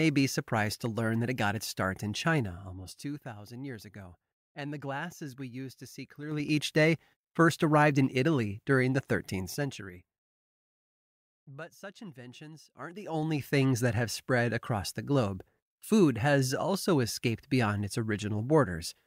may be surprised to learn that it got its start in China almost 2,000 years ago. And the glasses we use to see clearly each day first arrived in Italy during the 13th century. But such inventions aren't the only things that have spread across the globe food has also escaped beyond its original borders,